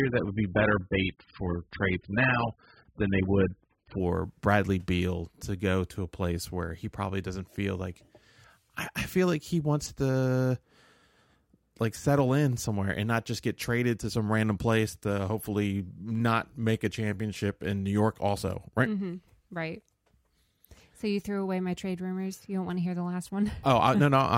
that would be better bait for trades now than they would for Bradley Beal to go to a place where he probably doesn't feel like. I, I feel like he wants to like settle in somewhere and not just get traded to some random place to hopefully not make a championship in New York also, right? Mm-hmm. Right. So you threw away my trade rumors. You don't want to hear the last one. oh I, no, no, I'll,